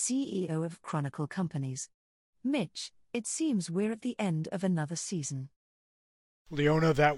CEO of Chronicle Companies. Mitch, it seems we're at the end of another season. Leona, that